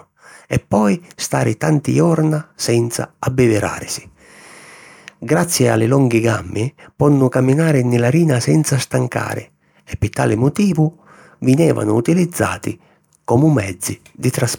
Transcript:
e poi stari tanti jorna senza abbiviràrisi. Grazi a li longhi gammi, ponnu caminari nni la rina senza stancari e pi tali motivu vinèvanu utilizzati comu mezzi di